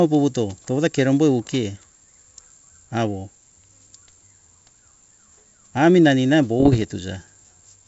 wuwuto toda kerembo ukei awo ami nanina bowu uza